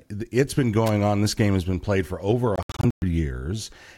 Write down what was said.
it's been going on. This game has been played for over a hundred years,